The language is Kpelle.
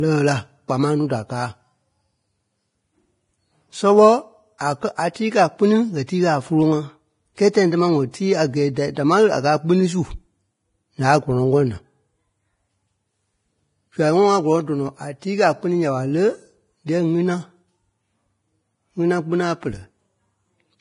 lɛɛ la kpaŋ máŋ núu da káa. Sɔ́ɓɔ a kɛ a tíi kɛ̀ a kpíni gɛ́ tíi kɛ̀ a fólo-ŋa. Kɛ́ tãi támaa ŋɔtíi a gɛ̀i dɛ- dámaa ɣele a kɛ̂ a kpíni su nya a gɔ́nɔŋ kɔri naa. Zua ŋɔ́nɔ ŋá gɔ́lɔŋ tɔnɔɔ a tíi kɛ̀ a kpínii nya ɓa lé, dîyɛ ŋína. Ŋína kpíni a pɛ̀lɛ